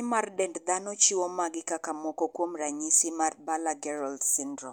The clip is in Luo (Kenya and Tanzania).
mar dend dhano chiwo magi kaka moko kuom ranyisi mar Baller Gerold syndrome.